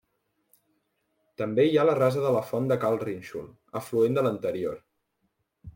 També hi ha la Rasa de la Font de Cal Rínxol, afluent de l'anterior.